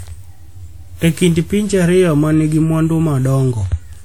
e kind pinje ariyo ma nigi mwandu madongo